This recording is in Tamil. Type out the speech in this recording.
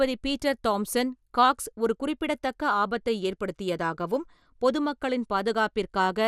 பீட்டர் தாம்சன், காக்ஸ் ஒரு குறிப்பிடத்தக்க ஆபத்தை ஏற்படுத்தியதாகவும், பொதுமக்களின் பாதுகாப்பிற்காக